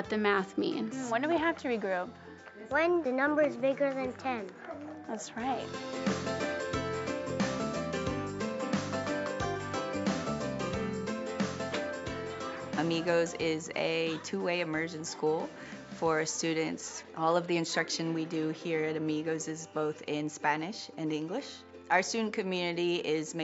the math means. When do we have to regroup? When the number is bigger than 10. That's right. Amigos is a two-way immersion school for students. All of the instruction we do here at Amigos is both in Spanish and English. Our student community is